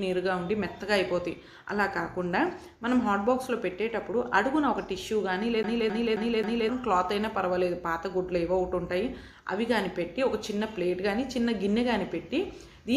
నీరుగా ఉండి మెత్తగా అయిపోతాయి అలా కాకుండా మనం హాట్ బాక్స్లో పెట్టేటప్పుడు అడుగున ఒక టిష్యూ కానీ కాటన్ క్లాత్ అయినా పర్వాలేదు పాత గుడ్లు ఏవో ఒకటి ఉంటాయి అవి కానీ పెట్టి ఒక చిన్న ప్లేట్ కానీ చిన్న గిన్నె కానీ పెట్టి